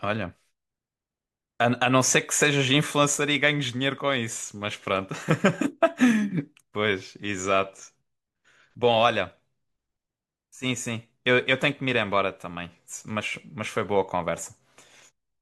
olha. A, a não ser que sejas influencer e ganhes dinheiro com isso, mas pronto. Pois, exato. Bom, olha, sim, sim. Eu, eu tenho que me ir embora também, mas, mas foi boa a conversa.